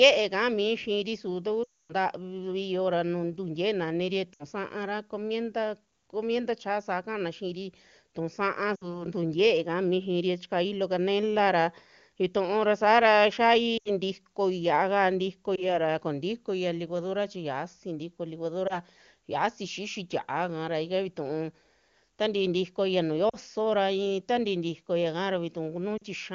ntiee kamii yi'iri su taku ntavi yoora, tuju ntiee naniri tu'un sa'a a comienta, comienta chaa saa kaana xiiri tu'un sa'a tuju ntiee kaa mii xiiri, chikai loo canela ra vituu ra saara xiaii ntikoi yia'a kaa, ntikoi ra ko'ó ntikoi licuadora chi xiaasi tikoo licuadora, xiasi xixi tia'a kara ika vituu taa ntii ntikoia nu'u yooso ra i'i taa ntii ntikoia kara vituu kunuu